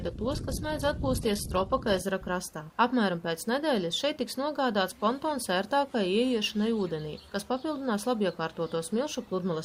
tos, kas mēdz atpūsties stropaka ezera krastā. Apmēram pēc nedēļas šeit tiks nogādāts pontons ērtākai ieiešanai ūdenī, kas papildinās labiekārtoto smilšu pludmales